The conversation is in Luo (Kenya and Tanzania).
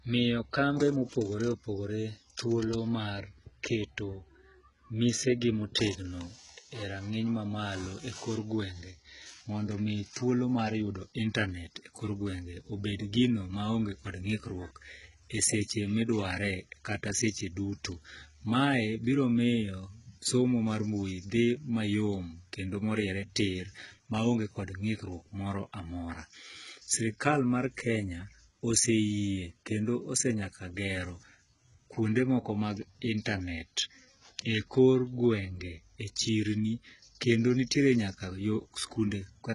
Miyo kambe mopogore opogore thuolo mar keto mise gi motegno e rang'iny mamalo e kor gwenge mondo mi thuolo mar yudo internet e kor gwenge obed gino ma onge kod ng'ikruok eseche midware, kata seche duto. Mae biro miyo somo mar mbui dhi mayom kendo moriere tir maonge kod ng'ikruok moro amora. Sirikal mar kenya oseyie kendo osenyaka gero kuonde moko mag internet e kor gwenge ,e chirni kendo nitiere nyaka yo skunde kata